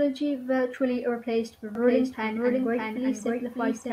virtually replaced the ruling pen and greatly simplified